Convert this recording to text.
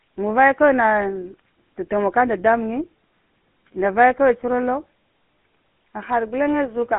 munvaŋe kawai na da daŋuk nda temako wa dadamuŋi nda vaye ka wai cuhura lo, hahaɗ galeŋe zuka,